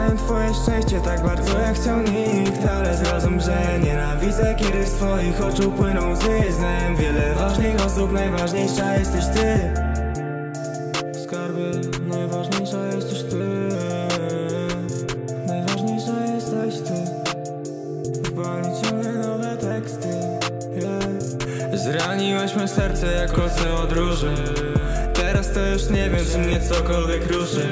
twoje szczęście tak bardzo jak chciał nikt Ale zrozum, że nienawidzę kiedy z twoich oczu płyną łzy Znałem wiele ważnych osób, najważniejsza jesteś ty Skarby, najważniejsza jesteś ty Najważniejsza jesteś ty W bani nowe teksty yeah. Zraniłeś moje serce jak oce od róży Teraz to już nie wiem, czy mnie cokolwiek ruszy